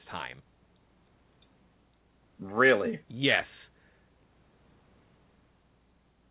time. Really? Yes.